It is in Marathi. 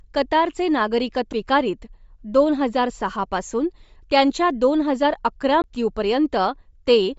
कतारचे नागरिकत्व स्वीकारीत, दोन हजार सहा पासून त्यांच्या दोन हजार अकरा मृत्यूपर्यंत ते